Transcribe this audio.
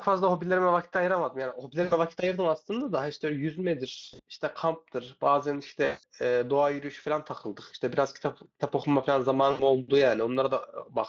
fazla hobilerime vakit ayıramadım. Yani hobilerime vakit ayırdım aslında da işte yüzmedir, işte kamptır, bazen işte e, doğa yürüyüşü falan takıldık. İşte biraz kitap, kitap okuma falan zamanım oldu yani. Onlara da e,